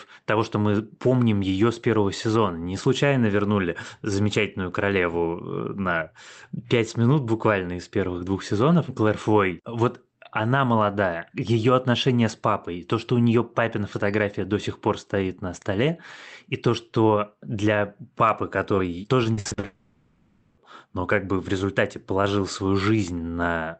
того, что мы помним ее с первого сезона. Не случайно вернули замечательную королеву э, на 5 минут буквально из первых двух сезонов, Клэр Фой. Вот она молодая, ее отношения с папой, то, что у нее папина фотография до сих пор стоит на столе, и то, что для папы, который тоже не собирался но как бы в результате положил свою жизнь на